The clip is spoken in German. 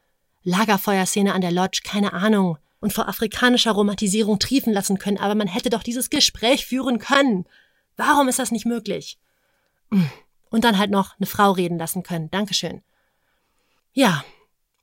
Lagerfeuerszene an der Lodge, keine Ahnung. Und vor afrikanischer Romantisierung triefen lassen können, aber man hätte doch dieses Gespräch führen können. Warum ist das nicht möglich? Und dann halt noch eine Frau reden lassen können. Dankeschön. Ja,